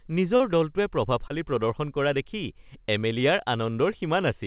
নিজৰ দলটোৱে প্ৰভাৱশালী প্ৰদৰ্শন কৰা দেখি এমেলিয়াৰ আনন্দৰ সীমা নাছিল